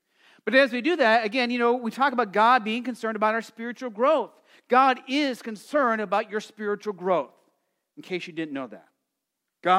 But as we do that, again, you know, we talk about God being concerned about our spiritual growth. God is concerned about your spiritual growth in case you didn't know that.